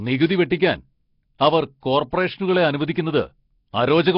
നികുതി വെട്ടിക്കാൻ അവർ കോർപ്പറേഷനുകളെ അനുവദിക്കുന്നത് അരോചകമാണ്.